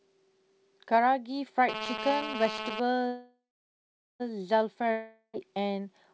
Karaage Fried Chicken Vegetable Jalfrezi and